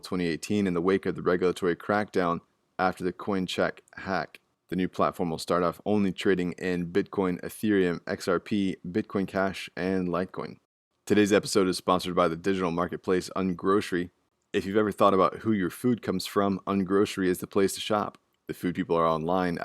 2018 in the wake of the regulatory crackdown after the CoinCheck hack. The new platform will start off only trading in Bitcoin, Ethereum, XRP, Bitcoin Cash, and Litecoin. Today's episode is sponsored by the digital marketplace Ungrocery. If you've ever thought about who your food comes from, Ungrocery is the place to shop. The food people are online